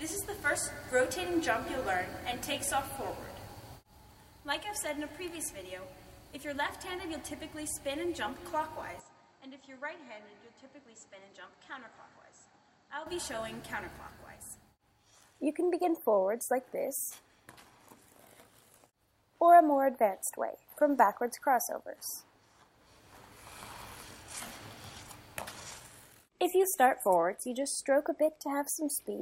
This is the first rotating jump you'll learn and takes off forward. Like I've said in a previous video, if you're left-handed, you'll typically spin and jump clockwise, and if you're right-handed, you'll typically spin and jump counterclockwise. I'll be showing counterclockwise. You can begin forwards like this, or a more advanced way, from backwards crossovers. If you start forwards, you just stroke a bit to have some speed,